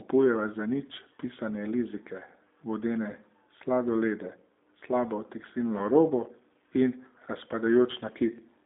Kupujeva zanič pisane lizike, vodene sladolede, slabo tekstilno robo in razpadajoč nakit.